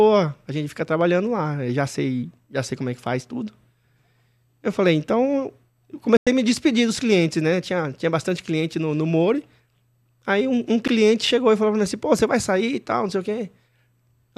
boa, a gente fica trabalhando lá, eu já sei, já sei como é que faz tudo. Eu falei, então, eu comecei a me despedir dos clientes, né? Tinha, tinha bastante cliente no, no Mori. Aí um, um, cliente chegou e falou assim, pô, você vai sair e tal, não sei o quê.